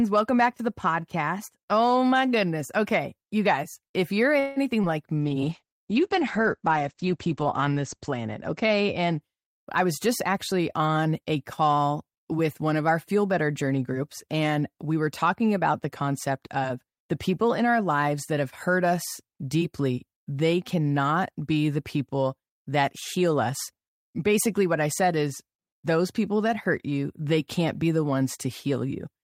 Welcome back to the podcast. Oh my goodness. Okay, you guys, if you're anything like me, you've been hurt by a few people on this planet, okay? And I was just actually on a call with one of our Feel Better Journey groups, and we were talking about the concept of the people in our lives that have hurt us deeply. They cannot be the people that heal us. Basically, what I said is those people that hurt you, they can't be the ones to heal you.